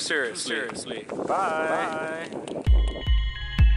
too seriously. Bye!